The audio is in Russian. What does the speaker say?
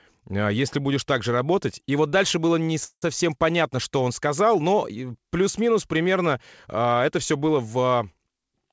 если будешь так же работать. И вот дальше было не совсем понятно, что он сказал, но плюс-минус примерно это все было в